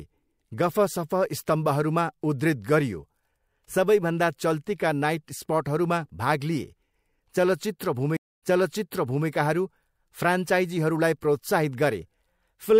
गफसफ स्तम्भहरूमा उद्धृत गरियो, सबैभन्दा चल्तीका नाइटस्पटहरूमा भाग लिए, चलचित्र भूमिकाहरू, फ्रान्चाइजीहरूलाई प्रोत्साहित गरे,